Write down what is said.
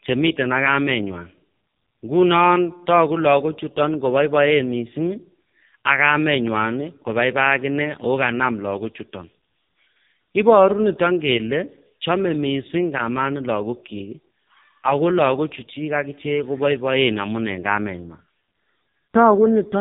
Chemiten ak kamenywan ngunon tagu lagok chuton kobaibaen mising ak kamenywan kobaibaibakinee kokaname lagok chuton ibaru niton kele chome mising bik ago lagok chechik akinee kobaebaen amun en kamenywan tagu niton